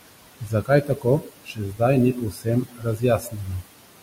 Zakaj tako, še zdaj ni povsem razjasnjeno.